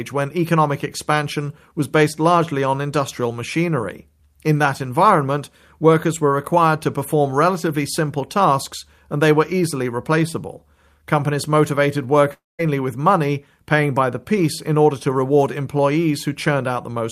when economic expansion was based largely on industrial machinery. In that environment, workers were required to perform relatively simple tasks and they were easily replaceable. Companies motivated workers mainly with money, paying by the piece in order to reward employees who churned out the most